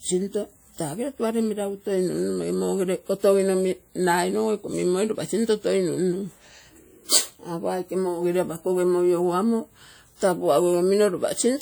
sinto tagela tuaree meragu toi nunum ege mogere kotogino nagai nogo iko mimoi lopa sinto teoi nunum apo aike megere apogogemoi taa puagoge mino lopa sinto